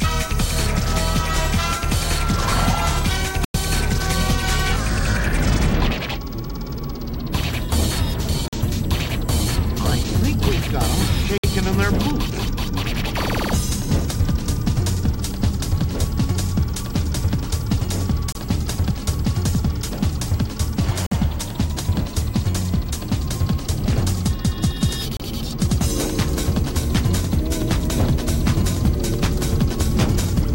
taken in their boot.